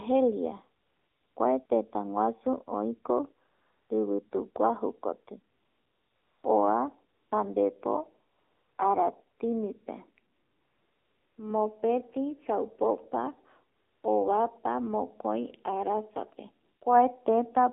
Argelia kua tëtäguasu oiko ivituguajukoti oa pandepo aratinipe mopeti saupopa ovapa mokoi arasape kua tetape